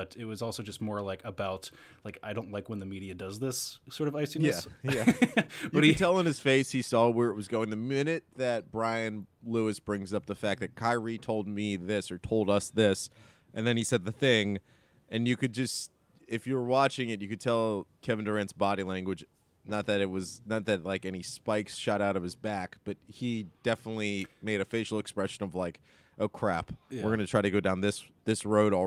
but it was also just more like about like I don't like when the media does this sort of iciness. Yeah, yeah. but he tell in his face he saw where it was going. The minute that Brian Lewis brings up the fact that Kyrie told me this or told us this, and then he said the thing, and you could just if you were watching it, you could tell Kevin Durant's body language. Not that it was not that like any spikes shot out of his back, but he definitely made a facial expression of like oh crap, yeah. we're gonna try to go down this this road